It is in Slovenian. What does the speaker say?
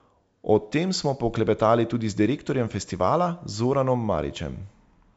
O tem smo poklepetali tudi z direktorjem festivala Zoranom Marićem.